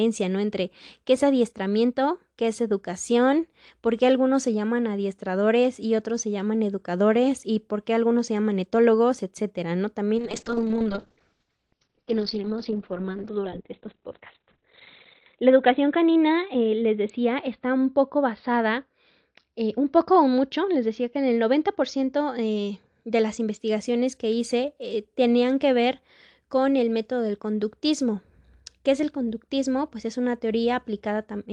diferencia, ¿no? Entre qué es adiestramiento, qué es educación, por qué algunos se llaman adiestradores y otros se llaman educadores y por qué algunos se llaman etólogos, etcétera, ¿no? También es todo un mundo que nos iremos informando durante estos podcasts. La educación canina, eh, les decía, está un poco basada, eh, un poco o mucho, les decía que en el 90% de las investigaciones que hice eh, tenían que ver con el método del conductismo. ¿Qué es el conductismo? Pues es una teoría aplicada